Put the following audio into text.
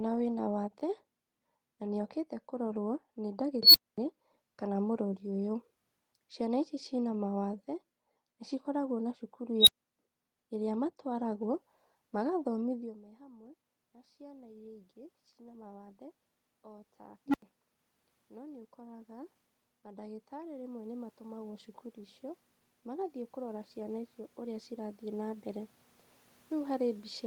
wĩna waathe, na nĩ okĩte kũrorwo nĩ ndagĩtarĩ kana mũrori ũyũ. Ciana ici cina mawathe nĩ cikoragwo na cukuru ĩrĩa matwaragwo magathomithio me hamwe na ciana iria ingĩ ciĩna mawathe o take. No nĩ ũkoraga mandagĩtarĩ rĩmwe nĩ matũmagwo cukuru icio, magathiĩ kũrora ciana icio ũrĩa cirathiĩ na mbere. Rĩu harĩ mbica